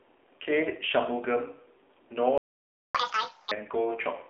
K Shanmugam Noor S I and Goh Chok